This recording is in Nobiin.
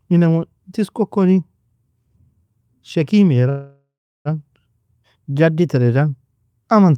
in tisko koni shekim eara, jaddi treda, aman